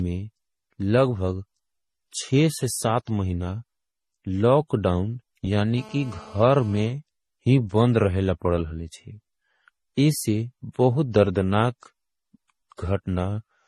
में लगबग महिना लोकडाउन यानि की घर में ही बंद रहेला पड़ल हले ज़े, इसे बहुत दर्धनाक घटना